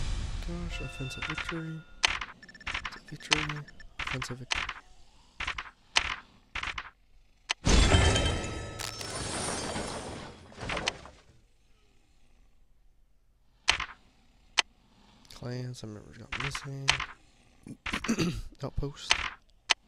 gosh, offensive victory. Victory. Offensive victory. Clans, some members got missing. Outpost.